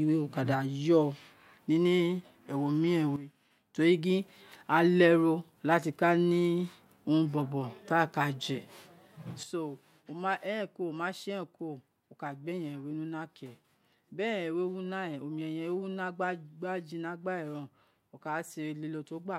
we wo ka da yoō nini ewo mirem we tori gin, ale ro lati ka ne lie bobo ti ee aghan éè ka je so, ẹrẹn kuro mo me ṣe e̱rẹn kuro wo ka gbe ni una ke, bi ẹyẹn we wi una ren, omi eyen wē wi una gba jina were ren o woka sere elilo ti wogba